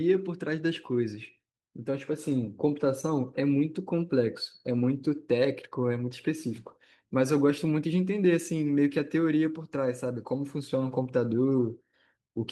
por trás das coisas. Então, tipo assim, computação é muito complexo, é muito técnico, é muito específico. Mas eu gosto muito de entender, assim, meio que a teoria por trás, sabe? Como funciona um computador, o